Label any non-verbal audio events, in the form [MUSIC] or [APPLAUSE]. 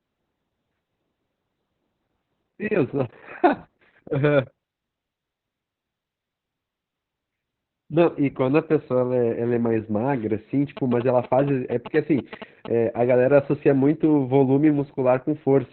Sim, eu só. [LAUGHS] Não, e quando a pessoa ela é, ela é mais magra, assim, tipo, mas ela faz. É porque assim, é, a galera associa muito volume muscular com força,